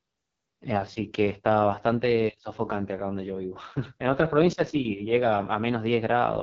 eh, así que está bastante sofocante acá donde yo vivo. En otras provincias sí, llega a menos 10 grados,